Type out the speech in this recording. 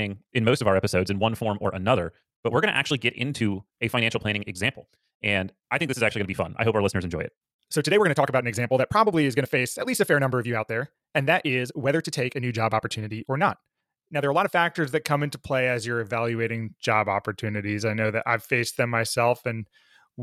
in most of our episodes in one form or another, but we're going to actually get into a financial planning example. And I think this is actually going to be fun. I hope our listeners enjoy it. So, today we're going to talk about an example that probably is going to face at least a fair number of you out there, and that is whether to take a new job opportunity or not. Now, there are a lot of factors that come into play as you're evaluating job opportunities. I know that I've faced them myself, and